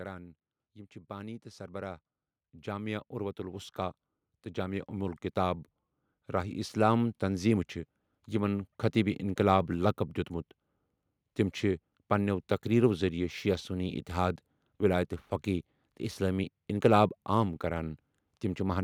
کران یم چھ بانی تہ سربراہ جامع عروة الوثقی تہ جامع ام الکتاب راہ اسلام تنظیمہ چھ یمن خطیب انقلاب لقب دیوٚتمُت تم چھےٚ پنیو تقریرو ذریہ شیعہ سنی اتحاد، ولایت فقیہ تہ اسلامی انقلاب عام کران تم چھ